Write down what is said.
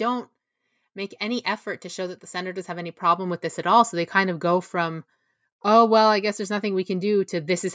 don't make any effort to show that the senators have any problem with this at all, so they kind of go from oh, well, I guess there's nothing we can do to this is